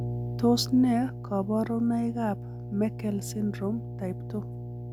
Tos nee koborunoikab Meckel syndrome type 2?